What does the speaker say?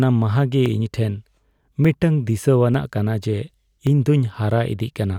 ᱡᱟᱱᱟᱢ ᱢᱟᱸᱦᱟ ᱜᱮ ᱤᱧ ᱴᱷᱮᱱ ᱢᱤᱫᱴᱟᱝ ᱫᱤᱥᱟᱹᱣᱟᱱᱟᱜ ᱠᱟᱱᱟ ᱡᱮ ᱤᱧ ᱫᱚᱧ ᱦᱟᱨᱟ ᱤᱫᱤᱜ ᱠᱟᱱᱟ ᱾